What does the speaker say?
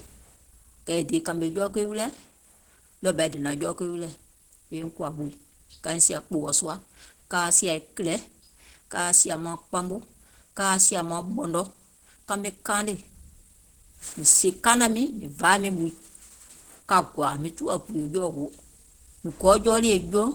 kɛ̀ è dè kȧmè jɔɔ koi wilɛ̀, ɗɔɔbȧ e dènȧŋ jɔɔ koi wilɛ̀ yeiŋ kòȧ ɓùi kaiŋ sìȧ kpòòɔ sùȧ, kaa sìà kìlɛ̀, kaa sìȧ maŋ kpamo, kaa sìȧ maŋ ɓɔ̀nɔ, ka miŋ kaanè, mìŋ kaanȧŋ mìŋ mìŋ vaaȧ mìŋ ɓùi, ka gòȧ, mìŋ tuwȧ gùùyè jɔɔ, mìŋ gɔɔ jɔɔ lii è juo,